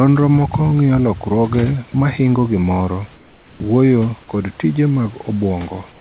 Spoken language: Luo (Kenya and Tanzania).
Nonro moko ng'iyo lokruoge mag hingo gimoro, wuoyo, kod tije mag obuongo.